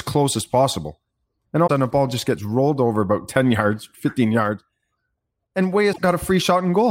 close as possible. And all sudden, a ball just gets rolled over about 10 yards, 15 yards, and Weah's got a free shot and